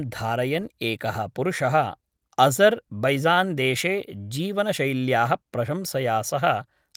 धारयन् एकः पुरुषः अज़र् बैजान्देशे जीवनशैल्याः प्रशंसया सह